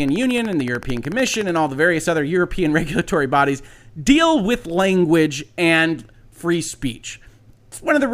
Union and the European Commission and all the various other European regulatory bodies deal with language and free speech it's one of the